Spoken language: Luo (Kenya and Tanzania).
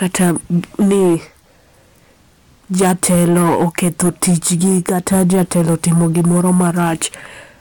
kata ni jatelo oketho tichgi kata jatelo otimo gimoro marach.